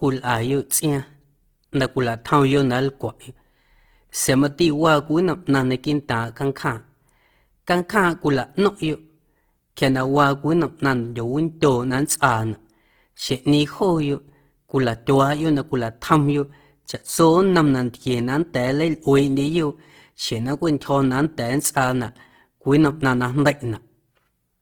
cwilꞌayoꞌ tsꞌiaaⁿ na cwilatjomyoꞌ na na nlcwaꞌyoꞌ sa̱a̱ mati waa cwii nnom ꞌnaⁿ naquiiꞌntaaⁿ canjaaⁿꞌ, canjaaⁿꞌ cwilaꞌno̱ⁿꞌyoꞌ quia na waa cwii nnom ꞌnaⁿ na ndyowindyooꞌ na nntsꞌaanaꞌ xjeⁿꞌñeeⁿ jooyoꞌ cwilatyuaaꞌyoꞌ na cwilatjomyoꞌ chaꞌtso nnom nantquie na nnda̱a̱ nleilꞌueeꞌndyeyoꞌ xjeⁿ na nncweꞌntyjo̱ na nnda̱a̱ nntsꞌaanaꞌ cwii nnom ꞌnaⁿ na jndeiꞌnaꞌ.